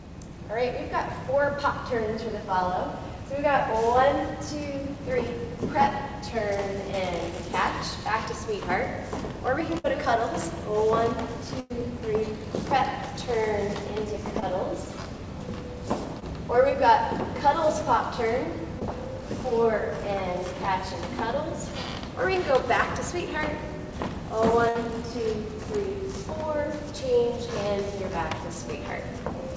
All right, we've got four pop turns for the follow. So we've got one, two, three, prep, turn, and catch, back to sweetheart. Or we can go to cuddles. One, two, three, prep, turn, into cuddles. Or we've got cuddles, pop, turn, four, and catch, and cuddles. Or we can go back to sweetheart. One, two, three, four, change, and you're back to sweetheart.